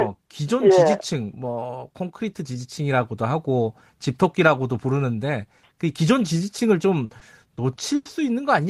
기존 예. 지지층 뭐 콘크리트 지지층이라고도 하고 집토끼라고도 부르는데 그 기존 지지층을 좀 놓칠 수 있는 거 아니냐